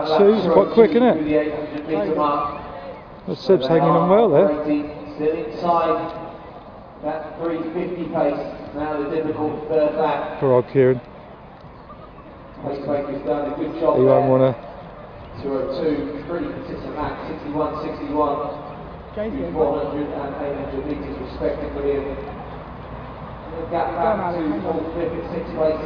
two. It's quite quick, isn't it? Well, Seb's hanging on well there. Still inside that 350 pace. Now the difficult first act. For old Kieran. Pacemaker's done a good job. Elon Warner. consistent match, 61 61. 400 and 800 metres respectively. And the gap back to fourth, fifth, and sixth places.